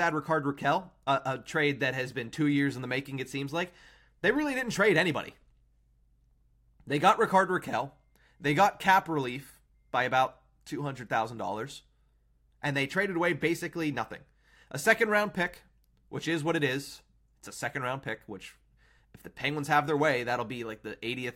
add Rickard Rakell, a, a trade that has been two years in the making, it seems like. They really didn't trade anybody. They got Rickard Rakell. They got cap relief by about $200,000. And they traded away basically nothing. A second round pick, which is what it is. It's a second round pick, which if the Penguins have their way, that'll be like the 80th,